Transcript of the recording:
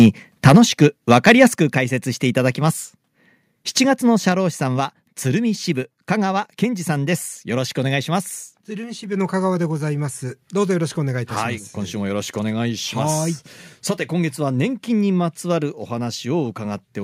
に楽しく分かりやすく解説していただきます7月の社労士さんは鶴見支部香川健二さんですよろしくお願いします鶴見支部の香川でございますどうぞよろしくお願いいたします、はい、今週もよろしくお願いしますさて今月は年金にまつわるお話を伺って